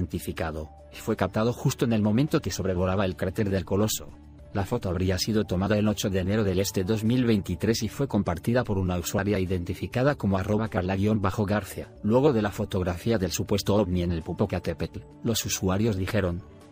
identificado, fue captado justo en el momento que sobrevolaba el cráter del Coloso. La foto habría sido tomada el 8 de enero del este 2023 y fue compartida por una usuaria identificada como arroba bajo garcia Luego de la fotografía del supuesto ovni en el Popocatépetl, los usuarios dijeron,